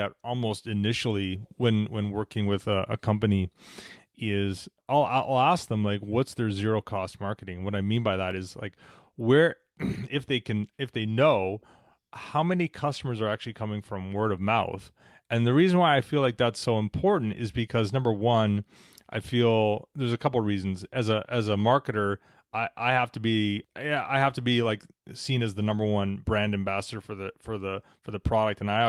at almost initially when when working with a, a company is I'll I'll ask them like, what's their zero cost marketing? What I mean by that is like where if they can if they know how many customers are actually coming from word of mouth and the reason why I feel like that's so important is because number one, I feel there's a couple reasons. As a as a marketer, I, I have to be yeah, I have to be like seen as the number one brand ambassador for the for the for the product. And I